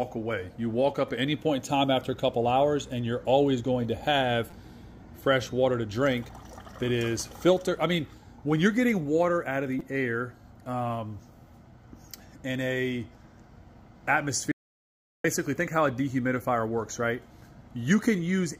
away. You walk up at any point in time after a couple hours, and you're always going to have fresh water to drink that is filtered. I mean, when you're getting water out of the air um, in a atmospheric basically, think how a dehumidifier works, right? You can use